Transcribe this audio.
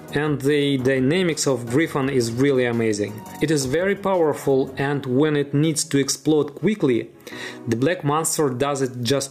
and the dynamics of Gryphon is really amazing. It is very powerful and when it needs to explode quickly, the Black Monster does it just